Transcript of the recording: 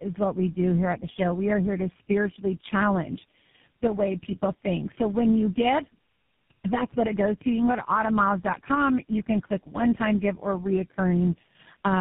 is what we do here at the show. We are here to spiritually challenge the way people think. So when you give, that's what it goes to. You can go to autumnmiles.com. You can click one time give or reoccurring